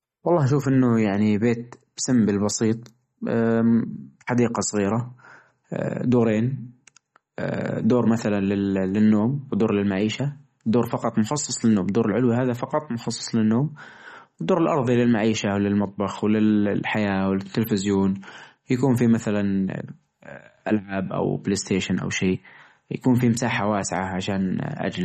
أحب المتاحف الأثرية لأنها تعرضلى ال-الواقع اللى كان يعيشه هالناس من جبل، كيف كانوا ياكلون كيف كانوا يعيشون كيف كانت حياتهم كيف كان يومهم أيش النشاطات اللى كانوا بيسوونها كيف كان تواصلهم مع العالم كيف كانت بياناتهم كيف كانت الفنون وقتها، فأنا الصراحة أحب هذا النوع من